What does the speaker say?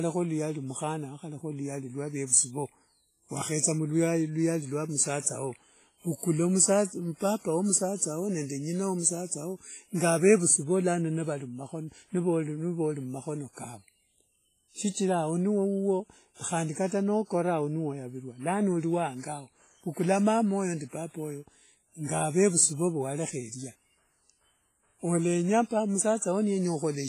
luhyali mukhana wakhala luhyali lwa vemusi voo, wahetha luhyali lua msathawo mukhula musatha papa wa musathawo nengina wa musathawo ngavevusiwo lano nivali mumakhono makhono kavu. Shichira ao niowuwo nihandi kata nokora ao niwoyavirua lano oli wangao. Vukula mamayo nende papayo ngavevusiyo vuwalekhelia. Olenya musathao nienya khuhola